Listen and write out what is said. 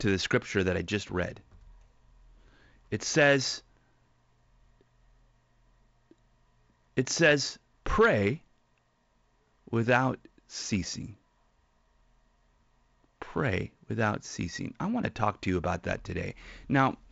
to the scripture that I just read, it says, it says, pray without ceasing pray without ceasing. I want to talk to you about that today. Now,